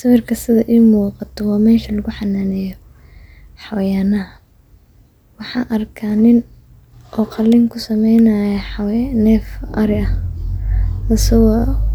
Sawirka sida imuqdo wameesha luguxananeyo xawayanaha waxa arka niin qalin kusameynayo neef ari ah mise